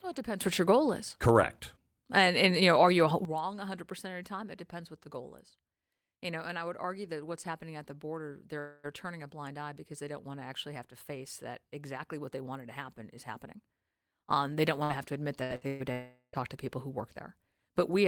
Well, it depends what your goal is. Correct. And, and you know, are you wrong 100% of the time? It depends what the goal is. You know, and I would argue that what's happening at the border, they're turning a blind eye because they don't want to actually have to face that exactly what they wanted to happen is happening. Um, they don't want to have to admit that if they go down talk to people who work there. But we have had